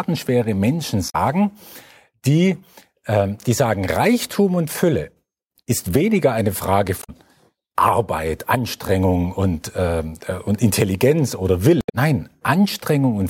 milliardenschwere Menschen sagen, die, ähm, die sagen, Reichtum und Fülle ist weniger eine Frage Arbeit, Anstrengung und, ähm, äh, und Intelligenz oder Wille. Nein, Anstrengung und